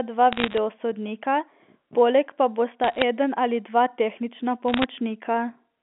dva video sodnika, poleg pa bosta eden ali dva tehnična pomočnika.